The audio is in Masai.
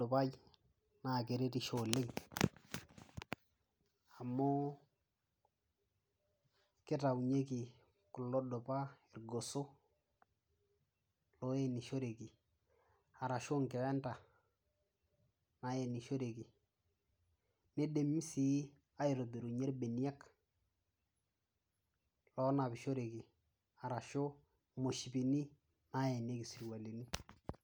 oldupai naa keretisho oleng amu kitaunyieki kulo dupa irgoso loenishoreki arashu inkeenta nayenishoreki nidim sii aitobirunyie irbeniak lonapishoreki arashu imoshipin nayenieki isirkwalini.